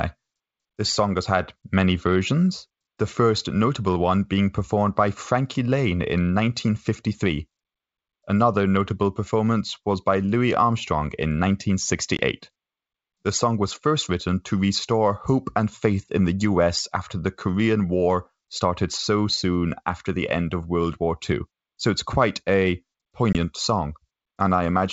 I? This song has had many versions, the first notable one being performed by Frankie Laine in 1953. Another notable performance was by Louis Armstrong in 1968. The song was first written to restore hope and faith in the US after the Korean War started so soon after the end of World War II. So it's quite a poignant song. And I imagine